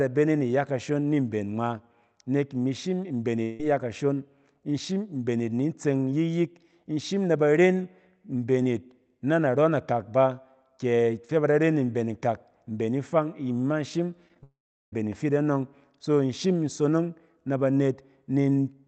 da ba ni iya ilashon ni mben ngmai nek imi shim mben yit in ya kashon, im shim mben yit, ini shim mben yit nia tg-eng yik-yik, ini shim ne bar en mben yit ke ne narɔ nakak ba, ni mben ifay imi ma in shim mben infiit anɔng, so in shim in sonong nɛ banet in kaba